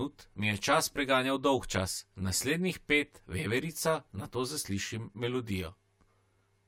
minut mi je čas preganjal dolgčas, naslednjih pet veverica, nato zaslišim melodijo.